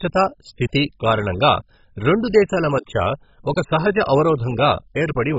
స్థితి కారణంగా రెండు దేశాల మధ్య ఒక సహజ అవరోధంగా ఏర్పడి